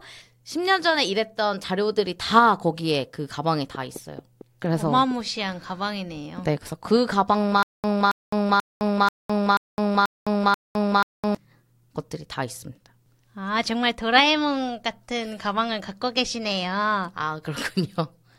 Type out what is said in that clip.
10년 전에 일했던 자료들이 다 거기에 그 가방에 다 있어요 그래서 어마무시한 가방이네요 네 그래서 그 가방만 것들이 다 있습니다 아, 정말 도라에몽 같은 가방을 갖고 계시네요. 아, 그렇군요.